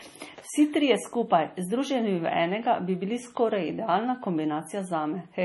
Vsi trije skupaj, združeni v enega, bi bili skoraj idealna kombinacija zame,